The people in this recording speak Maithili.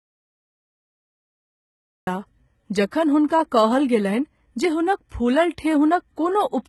गेलाह जखन हुनका कहल गेलनि जे हुनक फूलल ठेहुनक कोनो